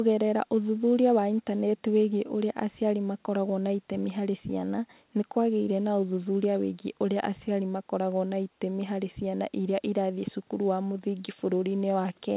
Kũgerera ũthuthuria wa Intaneti wĩgiĩ ũrĩa aciari makoragwo na itemi harĩ ciana, nĩ kwagĩire na ũthuthuria wĩgiĩ ũrĩa aciari makoragwo na itemi harĩ ciana iria irathiĩ cukuru ya mũthingi bũrũri-inĩ wa